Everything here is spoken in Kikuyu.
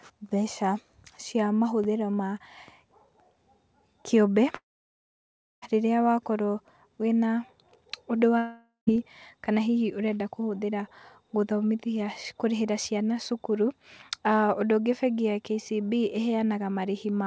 mbeca cia mahũthĩro ma kĩũmbe rĩrĩa wakorwo wĩ na ũndũ wa hi, kana hihi ũrenda gũthomithia kũrĩhĩra ciana cũkũrũ. aah Ũndũ ũngĩ, bengi ya KCB ĩheanaga marĩhi ma